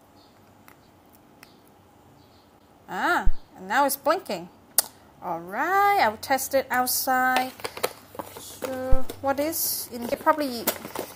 Ah, and now it's blinking. All right, I'll test it outside. So what is in here? Probably